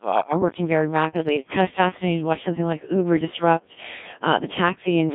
are working very rapidly. It's kind of fascinating to watch something like Uber disrupt uh, the taxi